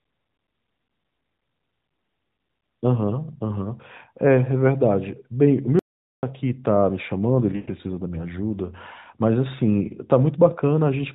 Aham, aham. É, é verdade. Bem, o meu aqui, tá me chamando, ele precisa da minha ajuda, mas assim, tá muito bacana, a gente